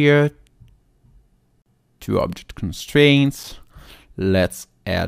here to object constraints. Let's add